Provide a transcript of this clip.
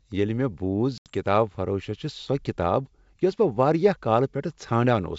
ییٚلہ مےٚ بوٗز کتاب فروشس چھےٚ سۄ کتاب یۄس بہٕ واریاہ کالہٕ پیٹھٕ ژھانڈان